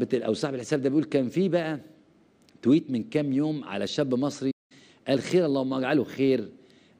او صاحب الحساب ده بيقول كان في بقى تويت من كام يوم على شاب مصري قال خير اللهم اجعله خير